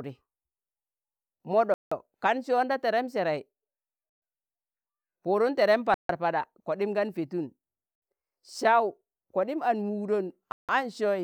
wụdi, mọɗọ kan sọyẹn ta tẹrẹm sẹrẹi, Pu̱udun tẹrẹm Parpada kọɗim gan Petun, saụ kọɗim am wugdon aṇ sọyị